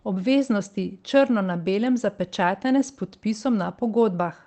Obveznosti, črno na belem zapečatene s podpisom na pogodbah.